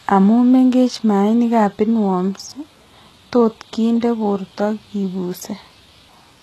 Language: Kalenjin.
Amun meng'ech maainik ab pinworms tot kinde borto kibuuse